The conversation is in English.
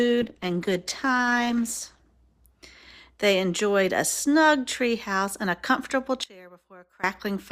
food and good times. They enjoyed a snug tree house and a comfortable chair before a crackling